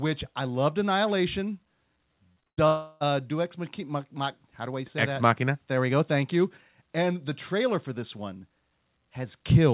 which I loved Annihilation. Doug uh, Duex, Mach- Mach- how do I say Ex that? Ex Machina. There we go. Thank you. And the trailer for this one has killed